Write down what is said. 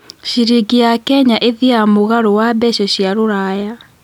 ciringi ya Kenya ĩthĩanga mũgaro wa mbeca cia rũraya